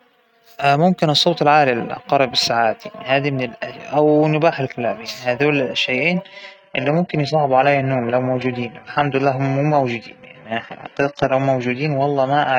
ما شاء الله عندى كثير أبناء أعمام وأخوال، هل تراهم عادةً لأ ما أراهم عادةً، لأنه كل واحد فينا مشغول بحياته كل واحد اختار طريقه وإتجاهاته، وكل واحد فينا عايش بشى ذولة ما أحنا بجنب بعض يعنى، لكن عادةً على تواصل الحمد لله، وعلاقتنا قائمة على